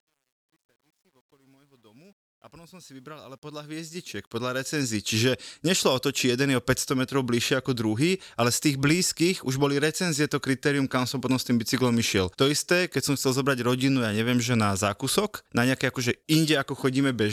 vyhodila, neviem, tri servisy v okolí môjho domu a potom som si vybral ale podľa hviezdičiek, podľa recenzií. Čiže nešlo o to, či jeden je o 500 metrov bližšie ako druhý, ale z tých blízkych už boli recenzie to kritérium, kam som potom s tým bicyklom išiel. To isté, keď som chcel zobrať rodinu, ja neviem, že na zákusok, na nejaké akože inde, ako chodíme